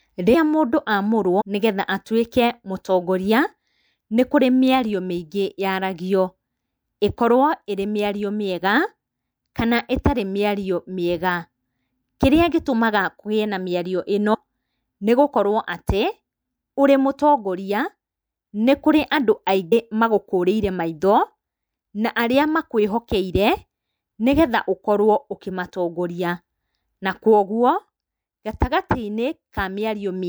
Rĩrĩa mũndũ amũrwo nĩ getha atuĩke mũtongoria, nĩ kurĩ mĩario mĩingĩ yaragio; ĩkorwo ĩrĩ mĩario mĩega, kana ĩtarĩ mĩario mĩega. Kĩrĩa gĩtũmaga kũgĩe na mĩario ĩno, nĩ gũkorwo atĩ ũrĩ mũtongoria nĩ kũrĩ andũ aingĩ magũkũrĩire maitho na arĩa makwĩhokeire nĩ getha ũkorwo ũkĩmatongoria. Na kogwo gatagatĩ-inĩ ka mĩario